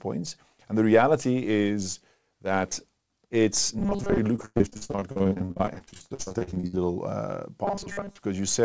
points. And the reality is that it's not very lucrative to start going and buy and to start taking these little uh, parcels, right? Because you said